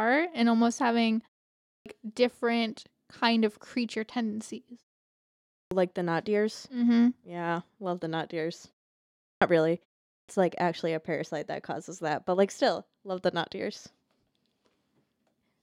are and almost having like different kind of creature tendencies. like the not deers? Mm-hmm. Yeah, love the not deers. not really. It's like actually a parasite that causes that, but like still, love the not deers.